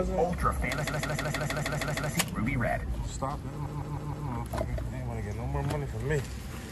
cousin. Ultra Fantasy Ruby Red. Stop that motherfucker. They ain't want to get no more money from me.